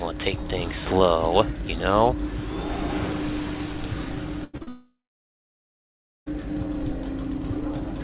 want to take things slow, you know?